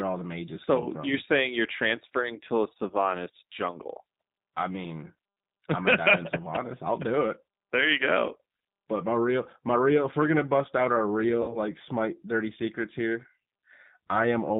all the mages. So you're saying you're transferring to a Sylvanus jungle? I mean, I'm a diamond Sylvanus. I'll do it. There you go. But my real, my real. If we're gonna bust out our real like smite dirty secrets here, I am